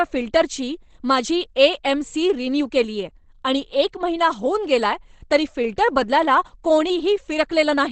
फिल्टरची माझी A. M. C. Renew केलीये, आणि एक महिना होऊन गेलाय तरी फिल्टर बदलायला कोणीही फिरकलेलं नाही.